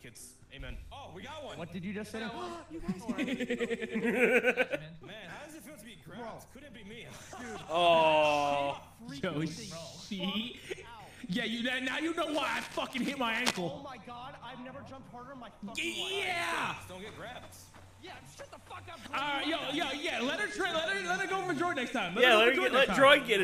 medkits. Amen. Oh, we got one. What did you just say? you guys Man, how does it feel to be grabbed? Could it be me? Dude. Oh. Yo, she yeah, you now you know why I fucking hit my ankle. Oh my god, I've never jumped harder in my fucking Yeah. Life. Don't get grabbed. Yeah, shut the fuck up. All right, yo, yo, yeah. Let her try. Let her, let her go for Droid next time. Let yeah, let, her get, let Droid get